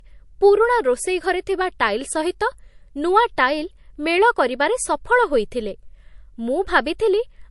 ପୁରୁଣା ରୋଷେଇ ଘରେ ଥିବା ଟାଇଲ୍ ସହିତ ନୂଆ ଟାଇଲ୍ ମେଳ କରିବାରେ ସଫଳ ହୋଇଥିଲେ ମୁଁ ଭାବିଥିଲି